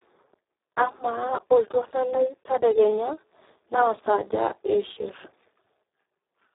amaa oltuala lai le tadekenya na saaja iishirr